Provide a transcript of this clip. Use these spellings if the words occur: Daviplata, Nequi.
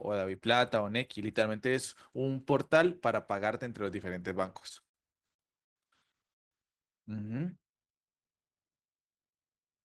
o DaviPlata o Nequi. Literalmente es un portal para pagarte entre los diferentes bancos. Ujú.